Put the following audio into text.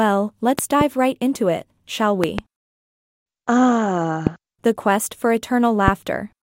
Well, let's dive right into it, shall we? Ah. The quest for eternal laughter.